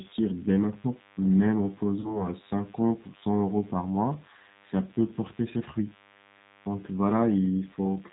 d'investir dès maintenant. Même en posant euh, 50 ou 100 euros par mois, ça peut porter ses fruits. Donc voilà, il faut que